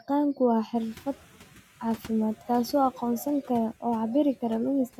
waa xirfadle caafimaad kaasoo aqoonsan kara oo cabbiri kara lumista